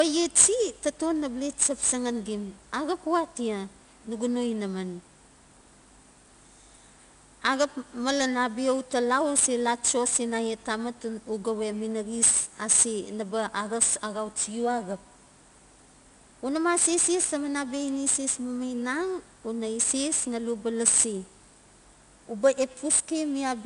ye chi taton naba le chap saxan gim, axap we atia nugu no inaman. Axap malan abia uta la o u se la cho sin ayia tamat uga we axap, una mas eses taman abia ineses mamainang una eses ngali uba lasi uba lasi uba eposke mi